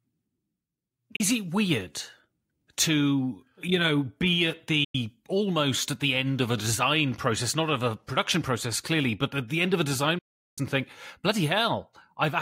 is it weird to you know be at the almost at the end of a design process, not of a production process, clearly, but at the end of a design and think, bloody hell, I've